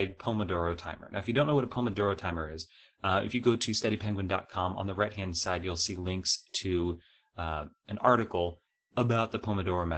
Pomodoro timer. Now, if you don't know what a Pomodoro timer is, uh, if you go to studypenguin.com, on the right hand side, you'll see links to uh, an article about the Pomodoro